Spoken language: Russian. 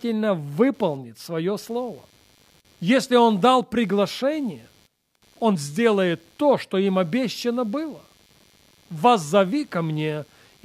выполнит свое слово. Если Он дал приглашение, Он сделает то, что им обещано было. «Воззови ко мне, и